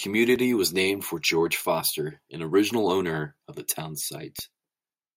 community was named for George Foster, an original owner of the town site.